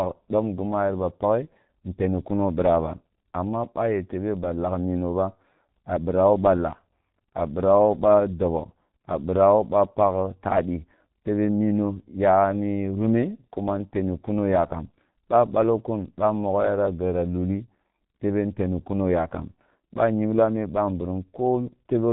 pakh dom gime yeri ba pakhe nteri kuni bira ba amma ba ytee be ba lagh mino ba a bira wo ba laa a bira wo ba dobo a bira wo ba palh tadi tebe mino ya ni rune balo kun ba nmogho yara gerra luli kun ba nmogho yara gerra luli tebe nteni kun yakam ba yingho a mi ba mburum ko tebo